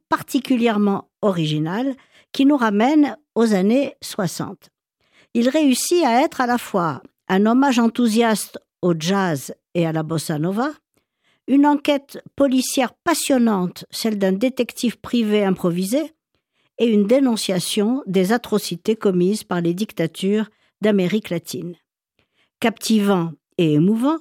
particulièrement original qui nous ramène aux années 60. Il réussit à être à la fois un hommage enthousiaste au jazz et à la bossa nova, une enquête policière passionnante, celle d'un détective privé improvisé, et une dénonciation des atrocités commises par les dictatures d'Amérique latine. Captivant et émouvant,